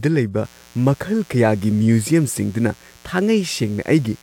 ꯂꯩꯕ ꯃꯈꯜ ꯀꯌꯥꯒꯤ ꯃ꯭ꯌꯨꯖꯤꯌꯝꯁꯤꯡꯗꯨꯅ ꯊꯥꯉꯩꯁꯦꯡꯅ ꯑꯩꯒꯤ